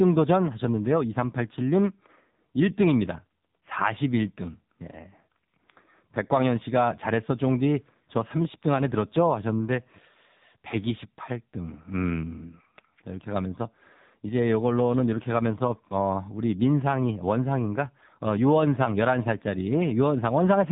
도전 하셨는데요. 2387님 1등입니다. 41등. 예. 백광현 씨가 잘했어, 쫑디. 저 30등 안에 들었죠? 하셨는데 128등. 음. 이렇게 가면서 이제 이걸로는 이렇게 가면서 어 우리 민상이 원상인가? 어 유원상 11살짜리 유원상 원상의